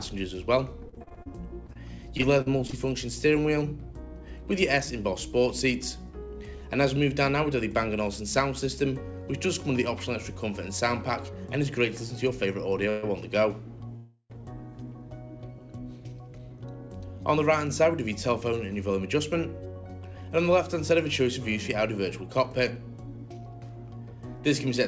passengers as well your leather multifunction steering wheel, with your S embossed sport seats. And as we move down now, we do the Bang & Olufsen sound system, which does come with the optional extra comfort and sound pack, and is great to listen to your favourite audio on the go. On the right hand side, we have your telephone and your volume adjustment, and on the left hand side, we have a choice of views for your Audi Virtual Cockpit. This can be set